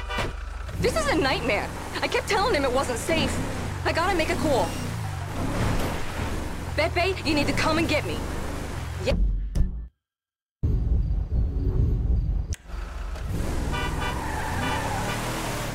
This is a nightmare. I kept telling him it wasn't safe. I gotta make a call. Beppe, you need to come and get me. Yeah.